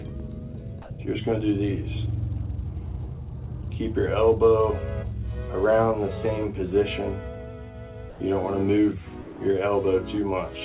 you're just gonna do these. Keep your elbow around the same position. You don't wanna move your elbow too much.